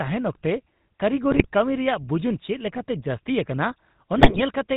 ᱛᱟᱦᱮᱱ ᱚᱠᱛᱮ ᱠᱟᱨᱤᱜᱚᱨᱤ ᱠᱟᱹᱢᱤ ᱨᱮᱭᱟᱜ ᱵᱩᱡᱩᱱ ᱪᱮᱫ ᱞᱮᱠᱟᱛᱮ ᱡᱟᱹᱥᱛᱤ ᱟᱠᱟᱱᱟ ᱚᱱᱟ ᱧᱮᱞᱠᱟᱛᱮ